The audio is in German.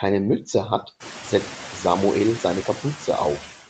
keine Mütze hat, setzt Samuel seine Kapuze auf.